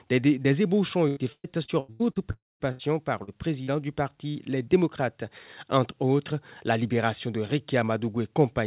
Des, ébauches ont été faites sur d'autres préoccupations par le président du parti Les Démocrates, entre autres la libération de Ricky Amadougou et compagnie,